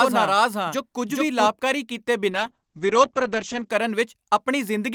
ਤੋਂ ਨਾਰਾਜ਼ ਹਾਂ ਜੋ ਕੁਝ ਵੀ ਲਾਭਕਾਰੀ ਕੀਤੇ ਬਿਨਾਂ ਵਿਰੋਧ ਪ੍ਰਦਰਸ਼ਨ ਕਰਨ ਵਿੱਚ ਆਪਣੀ ਜ਼ਿੰਦਗੀ